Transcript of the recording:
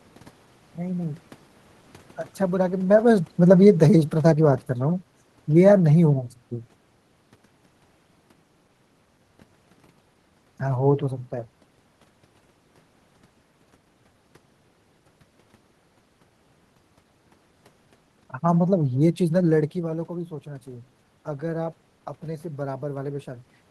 नहीं नहीं अच्छा बुरा के मैं बस मतलब ये दहेज प्रथा की बात कर रहा हूँ ये यार नहीं होना चाहिए हाँ हो तो सकता है हाँ मतलब ये चीज ना लड़की वालों को भी सोचना चाहिए अगर आप अपने से बराबर वाले पे शादी क्योंकि